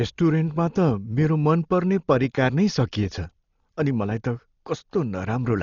रेस्टुरेन्टमा त मेरो मनपर्ने परिकार नै सकिएछ अनि मलाई त कस्तो नराम्रो